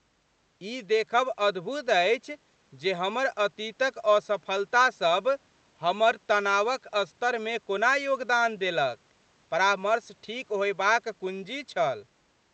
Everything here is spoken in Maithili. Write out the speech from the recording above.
ई देखब अद्भुत अछि जे हमर अतीतक असफलतासभ हमर तनावक स्तरमे कोना योगदान देलक। परामर्श ठीक होएबाक कुञ्जी छल।